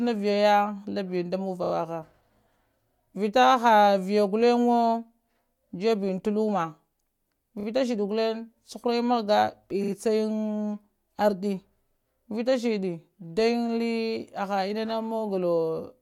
viyyaha laɓɓiyan ɗa muvaha vita ha viyya gullengowo jeɓiyan da tukuma vita shiddi gulen chura yang mahga bichanyang arrɗɗi vita shiddi dayyang, aha enna muggido wo